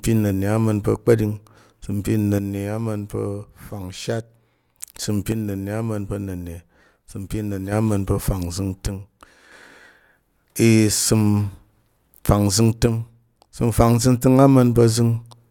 pi na̱nne ama̱n pa̱ kpa̱ɗing, isəm pi na̱nne ama̱n pa̱ fangshat, isəm pi na̱nne ama̱n pa̱ na̱nne, isəm pi na̱nne ama̱n pa̱ fangzəngtəng isəm fangzəntəng, isəm fangzəngtəng ama̱n pa̱ zəng,